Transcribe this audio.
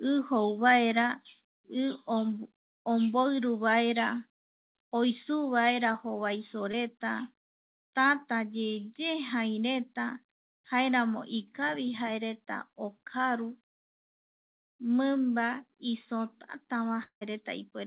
i jou vaera i (pausa) omboiruvaera, oisu vaera jovaisoreta tätäyeye jaï reta, jaeramo ikavi jaereta ikavi okaru mimba isoo tätäva jaereta